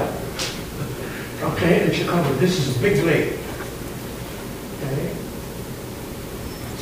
Okay, in Chicago, this is Big Lake. Okay.